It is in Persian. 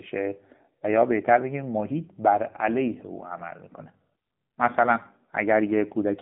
رشدشه و یا بهتر بگیم محیط بر علیه او عمل میکنه مثلا اگر یه کودکی